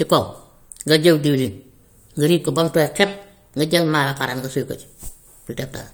ci kaw nga jël diwlin, nga riij ko ba mu tooy xepp, nga jël maalo xaram nga suy ko ci du def dara